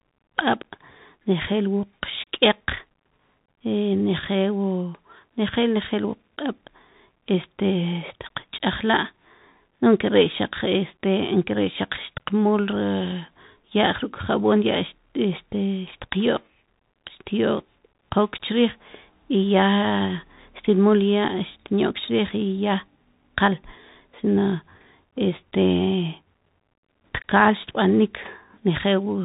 nejel wu qxk'eq nejel wu nejel nejel wu qq'ab' este xtqch'ajla' nu nkare' xaq este nkare' xaq xteqmuul ri ya' ruk' jabon ya este xtyoqook chriij i ya xtinmuul ya' xtinyok chriij y ya qal sino este tkaal xtb'anik nejel wu